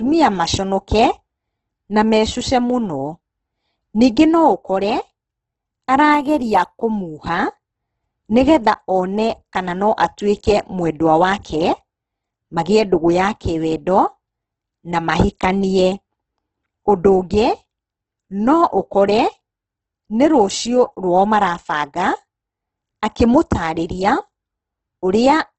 atumia maconoke na mecuce mũno. Ningĩ no ũkore arageria kũmuha nĩgetha one kana no atuĩke mwendwa wake, magĩe ndũgũ ya kĩwendo na mahikanie. Ũndũ ũngĩ no ũkore nĩ rũciũ rwao marabanga akĩmũtarĩria ũrĩa